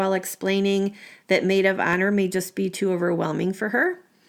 while explaining that maid of honor may just be too overwhelming for her.